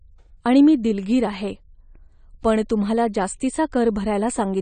आणि मी दिलगीर आहे, पण तुम्हाला जास्तीचा कर भरायला सांगितलं